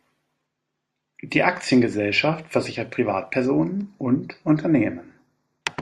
Die Aktiengesellschaft versichert Privatpersonen und Unternehmen.